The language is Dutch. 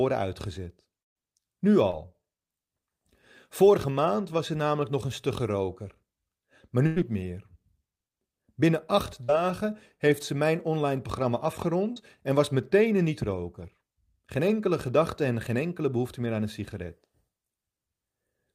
oren uitgezet. Nu al. Vorige maand was ze namelijk nog een stugge roker. Maar nu niet meer. Binnen acht dagen heeft ze mijn online programma afgerond en was meteen een niet-roker. Geen enkele gedachte en geen enkele behoefte meer aan een sigaret.